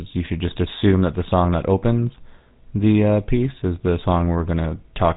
because you should just assume that the song that opens the uh, piece is the song we're going to talk